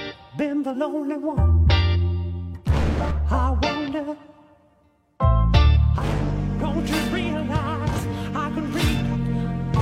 ti. to realize.